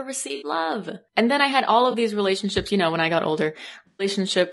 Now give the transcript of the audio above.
receive love. And then I had all of these relationships, you know, when I got older, relationships